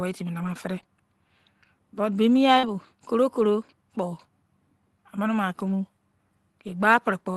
nima fidei benings boi gmini nima aki nima epo elimu gbatis kpo kovo kuro kро ghe